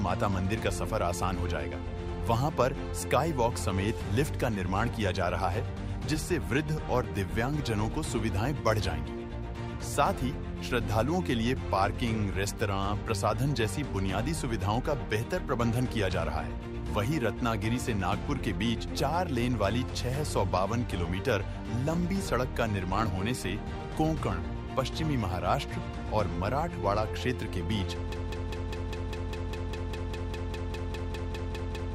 माता मंदिर का सफर आसान हो जाएगा वहाँ पर स्काई वॉक समेत लिफ्ट का निर्माण किया जा रहा है जिससे वृद्ध और दिव्यांग जनों को सुविधाएं बढ़ जाएंगी साथ ही श्रद्धालुओं के लिए पार्किंग रेस्तरा प्रसाधन जैसी बुनियादी सुविधाओं का बेहतर प्रबंधन किया जा रहा है वही रत्नागिरी से नागपुर के बीच चार लेन वाली छह किलोमीटर लंबी सड़क का निर्माण होने से कोंकण पश्चिमी महाराष्ट्र और मराठवाड़ा क्षेत्र के बीच